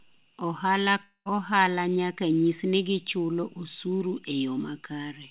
Ohala ohala nyaka nyis nigi chulo osuru e yo makare.